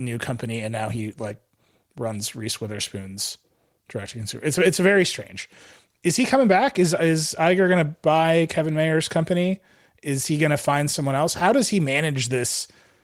new company, and now he like runs Reese Witherspoon's direct to consumer. It's it's very strange. Is he coming back? Is is Iger going to buy Kevin Mayer's company? Is he going to find someone else? How does he manage this